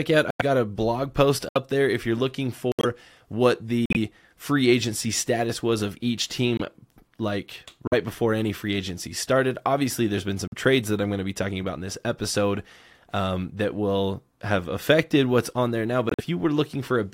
out. got a blog post up there if you're looking for what the free agency status was of each team like right before any free agency started. Obviously, there's been some trades that I'm going to be talking about in this episode um, that will have affected what's on there now. But if you were looking for a